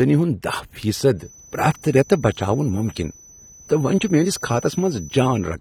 ہُند دہَ فی صدَ پریٚتھ ریتہٕ بچاون مُمكِن تہٕ وۄنۍ چھُ۔ میٲنِس خاتس منز جان